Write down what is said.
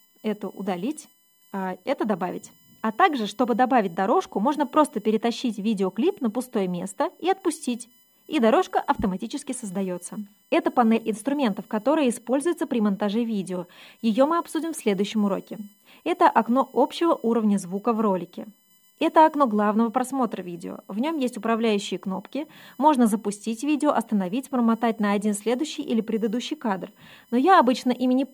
Это «Удалить», а, это добавить. А также, чтобы добавить дорожку, можно просто перетащить видеоклип на пустое место и отпустить, и дорожка автоматически создается. Это панель инструментов, которая используется при монтаже видео. Ее мы обсудим в следующем уроке. Это окно общего уровня звука в ролике. Это окно главного просмотра видео. В нем есть управляющие кнопки. Можно запустить видео, остановить, промотать на один следующий или предыдущий кадр. Но я обычно ими не